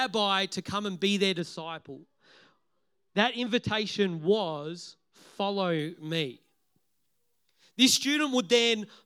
rabbi to come and be their disciple. That invitation was, Follow me. This student would then